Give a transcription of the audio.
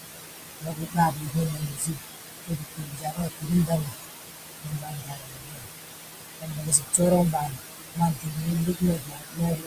wi ma bàa bédi ma nyaa isíin. Bijaa ma yaa ghódi gdaŋ ma, binan bâan daange ngi gee ma, wi ma mmeges gjóoraŋn bâan ma. Wi ma tíngani ndi